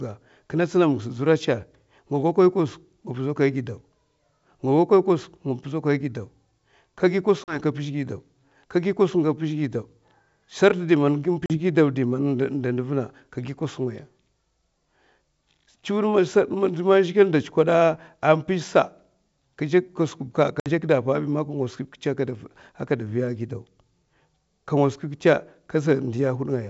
gidau. nènga angasa a skwi man nduva awaygaskiya skwi man yè rikada man ay gau ambahyè nduva ga nènga man yè cho ngozsai adèba ni andi ngidè ata lèwè andè adèba a wi hara a zhigilè atsuko ndigidè ta gèdè ma ata ngots ko suna a gid a lèkonè dè m a lèkonè bi. tachi ndohi. ta ngot man kadè auda a tsak riy zhigilè da tsukda ana gadaka. kashi a wi a panaka mazlaka skwi. kashikè awi ko man ka ngatska bi zhigilè da tsukoda ma makar nènga